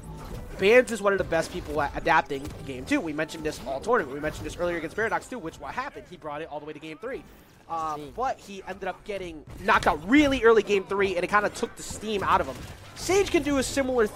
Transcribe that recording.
Bhands is one of the best people at adapting game two. We mentioned this all tournament. We mentioned this earlier against Paradox too, which what happened. He brought it all the way to game three. Um, but he ended up getting knocked out really early game three, and it kind of took the steam out of him. Sage can do a similar